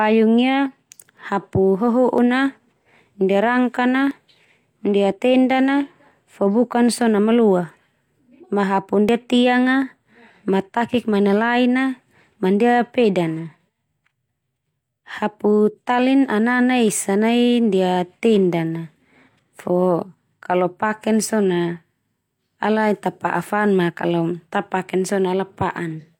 Payung ia hapu hoho'on na, ndia rangka na, ndia tenda na fo bukan so na maloa. Ma Hapu ndia tiang a, ma takik manai lain a, ma ndia pedan na. Hapu talin anana esa nai ndia tenda na, fo kalau paken so na ala ta pa'a fan ma kalau ta paken so na ala pa'an.